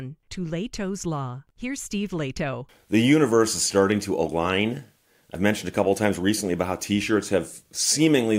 to Lehto's Law. Here's Steve Lehto. The universe is starting to align. I've mentioned a couple times recently about how t shirts have seemingly